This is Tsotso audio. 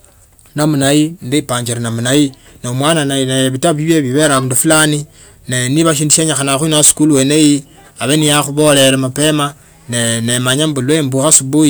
namna hii nepanga namna he ne mwana naye vitabu vivye virele abundu fulani neba shindu shienyekhana eskuli abe neyakhubolera mapema nemanya mbu nembucha asubuhi